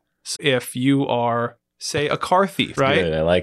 So if you are say a car thief, right? Good. I like